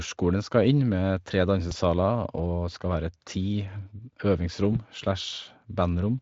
Kulturskolen skal inn med tre dansesaler, og skal være ti øvingsrom slash bandrom.